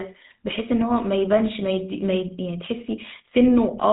بحيث ان هو ما يبانش ما, يدي ما يدي يعني تحسي سنه اه